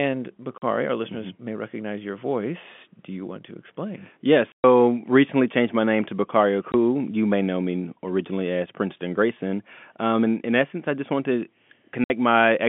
And Bakari, our listeners mm-hmm. may recognize your voice. Do you want to explain? Yeah, so recently changed my name to Bakari Oku. You may know me originally as Princeton Grayson. Um, and in essence, I just wanted to connect my